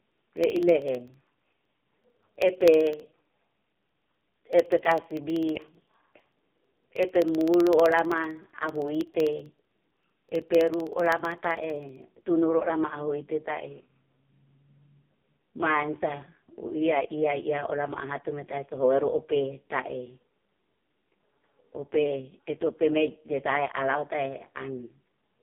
leilee epe kasibi, epe mulo olama ahuite, epe ru olama tae tunu rorama wetetae mansa, uiya iya iya olama ahatu meta sohoru ope tae. Ope etu ope mejetae alaut tae an